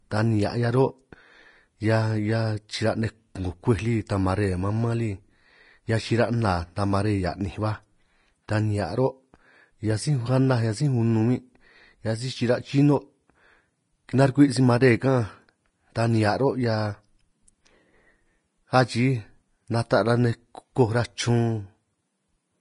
ta nihia' 'hia ruhuo' hiaj hiaj chira' nej 'ngo kwej lí ta mare maan mán lí, hiaj chira' nna ta mare hea'ninj baj ta nihia' ro' hiaj sí anaj hiaj unun min, hiaj sij chira' yinon' kinarugwi' si mare kaanj ta nihia' ro' 'hia, achii nata' ra'a nej koj raa chun